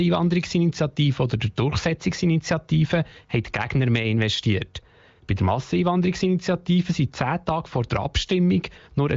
Masseneinwanderungsinitiative oder der Durchsetzungsinitiative, haben die Gegner mehr investiert. Bei der Masseneinwanderungsinitiative waren zehn Tage vor der Abstimmung nur ein